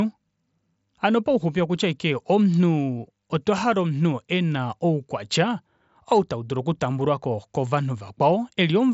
hano pauxupi okutya ashike omunhu otwa hala omunhu ena oukwatya ou taudulu okutambulwako kovanhu vakwao